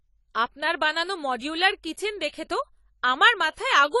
আপনার বানানো modular kitchen দেখে তো আমার মাথায় আগুন